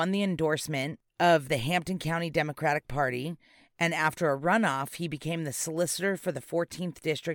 the endorsement of the Hampton County Democratic Party. And after a runoff, he became the solicitor for the 14th District